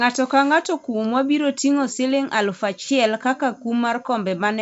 ng'ato ka ng'ato kuomwa biro ting'o siling alufu achiel kaka kum mar kombe mane